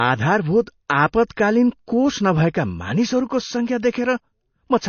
आधारभूत आपतकालीन कोष नभएका मानिसहरूको सङ्ख्या देखेर म